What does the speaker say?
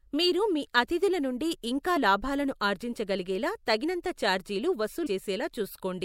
మీరు మీ అతిథుల నుండి ఇంకా లాభాలను ఆర్జించగలిగేలా తగినంత ఛార్జీలు వసూలు చేసేలా చూసుకోండి.